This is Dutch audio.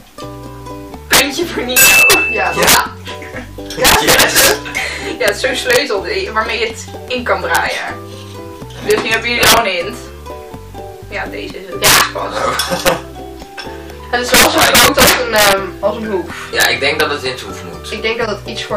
Puntje voor Nino. Ja. Ja? Ja, yes. Ja, het is zo'n sleutel waarmee je het in kan draaien. Dus nu hebben jullie al in ja, deze is het. Ja. het is wel zo groot als een, ehm, als een hoef. Ja, ik denk dat het in het hoef moet. Ik denk dat het iets voor